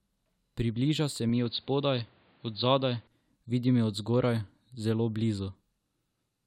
Približa se mi od spodaj, od zadaj, vidim jo od zgoraj, zelo blizu.